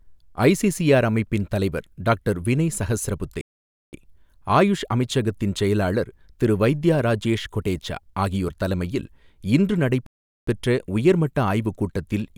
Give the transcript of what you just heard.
ICCR அமைப்பின் தலைவர் doctor Vinay Sahasrabuddhe, AYUSH அமைச்சகத்தின் செயலாளர் திரு வைத்யா ராஜேஷ் கொடேச்சா ஆகியோர் தலைமையில் இன்று நடைபெற்ற உயர்மட்ட ஆய்வுக் கூட்டத்தில்